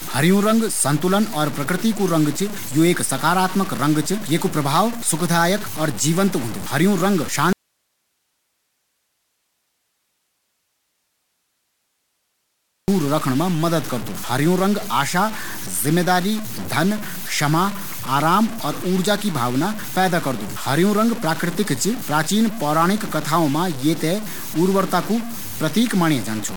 हरयूं रंग संतुलन और प्रकृति कु रंग च। यु एक सकारात्मक रंग च। यिकू प्रभाव सुखदायक और जीवंत होंदू। यु शांति दूर रखणा मा मदद करदू। यु आशा, जिम्मेदारी, धन, क्षमा, आराम और ऊर्जा की भावना पैदा करदू। यु प्राकृतिक रंग च। प्राचीन पौराणिक कथाओं मा ये थें उर्वरता कु प्रतीक माने जांद छौ।